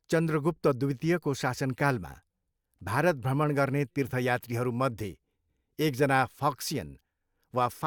चन्द्रगुप्त द्वितीयको शासनकालमा भारत भ्रमण गर्ने तीर्थयात्रीहरूमध्ये एकजना फक्सियन वा फा